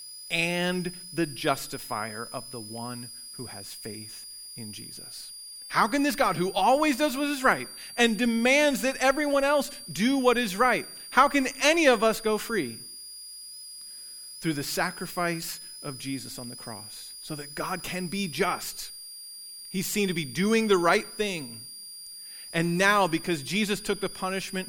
and the justifier of the one who has faith in Jesus. How can this God, who always does what is right and demands that everyone else do what is right, how can any of us go free? Through the sacrifice of Jesus on the cross, so that God can be just. He's seen to be doing the right thing. And now, because Jesus took the punishment